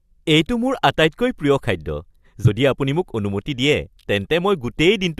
এইটো মোৰ আটাইতকৈ প্ৰিয় খাদ্য, যদি আপুনি মোক অনুমতি দিয়ে, তেন্তে মই গোটেই দিনটো